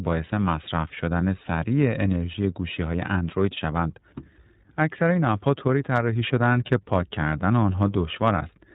باعث مصرف شدن سریع انرژی گوشی های اندروید شوند. اکثر این اپ ها طوری طراحی شدند که پاک کردن آنها دشوار است.